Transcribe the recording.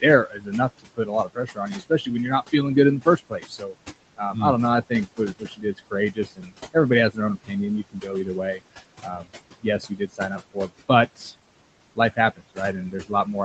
there is enough to put a lot of pressure on you, especially when you're not feeling good in the first place. So um, mm. I hmm. don't know. I think what, what, she did is courageous, and everybody has their own opinion. You can go either way. Um, yes, you did sign up for, but life happens, right? And there's a lot more under